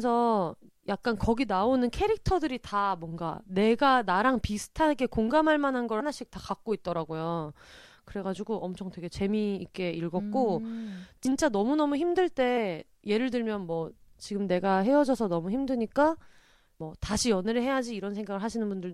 보면서 약간 거기 나오는 캐릭터들이 다 뭔가 내가 나랑 비슷하게 공감할 만한 걸 하나씩 다 갖고 있더라고요. 그래가지고 엄청 되게 재미있게 읽었고 음. 진짜 너무너무 힘들 때 예를 들면 뭐 지금 내가 헤어져서 너무 힘드니까 뭐 다시 연애를 해야지 이런 생각을 하시는 분들도